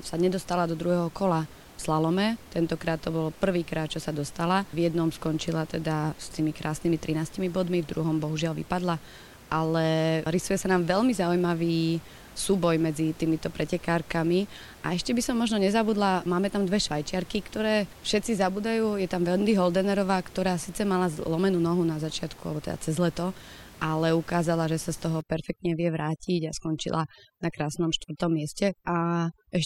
sa nedostala do druhého kola v slalome. Tentokrát to bolo prvýkrát, čo sa dostala. V jednom skončila teda s tými krásnymi 13 bodmi, v druhom bohužiaľ vypadla ale rysuje sa nám veľmi zaujímavý súboj medzi týmito pretekárkami. A ešte by som možno nezabudla, máme tam dve švajčiarky, ktoré všetci zabudajú. Je tam Wendy Holdenerová, ktorá síce mala zlomenú nohu na začiatku, alebo teda cez leto, ale ukázala, že sa z toho perfektne vie vrátiť a skončila na krásnom štvrtom mieste. A ešte